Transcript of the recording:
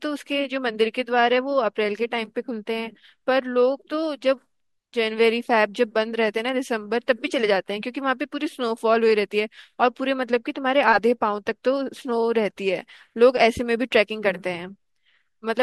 तो उसके जो मंदिर के द्वार है वो अप्रैल के टाइम पे खुलते हैं पर लोग तो जब जनवरी फैब जब बंद रहते हैं ना दिसंबर तब भी चले जाते हैं क्योंकि वहाँ पे पूरी स्नोफॉल हुई रहती है और पूरे मतलब कि तुम्हारे आधे पाँव तक तो स्नो रहती है लोग ऐसे में भी ट्रैकिंग करते हैं मतलब